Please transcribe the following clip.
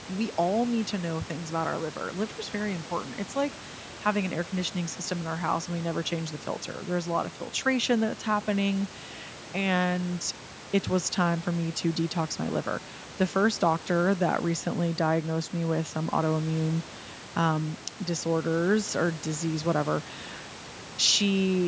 we all need to know things about our liver. Liver is very important. It's like having an air conditioning system in our house and we never change the filter. There's a lot of filtration that's happening. And it was time for me to detox my liver. The first doctor that recently diagnosed me with some autoimmune um, disorders or disease, whatever, she